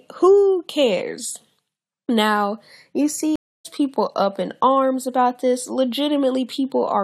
who cares? Now, you see, people up in arms about this. Legitimately, people are